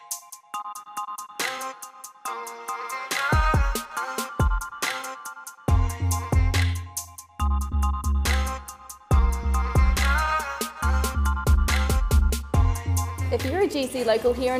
If you're a GC local here in